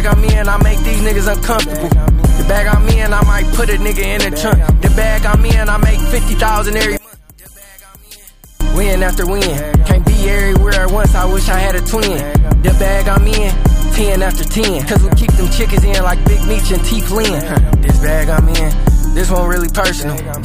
I'm in, I make these niggas uncomfortable. The bag I'm in, I might put a nigga in a trunk. The bag I'm in, I make 50,000 every month. The bag I'm in, win after win. Can't be everywhere at once, I wish I had a twin. The bag I'm in, 10 after 10. Cause we keep them chickens in like Big Meech and T Flynn. This bag I'm in, this one really personal.